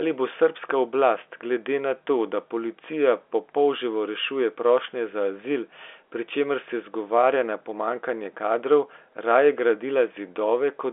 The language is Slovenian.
Ali bo srbska oblast, glede na to, da policija po polževo rešuje prošnje za azil, pri čemer se zgovarja na pomanjkanje kadrov, raje gradila zidove kot